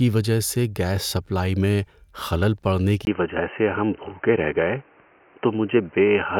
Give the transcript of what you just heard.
کی وجہ سے گیس سپلائی میں خلل پڑنے کی وجہ سے ہم بھوکے رہ گئے تو مجھے بے حد